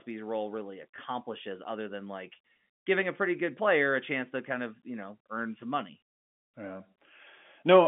Gillespie's role really accomplishes other than like giving a pretty good player a chance to kind of, you know, earn some money. Yeah. No,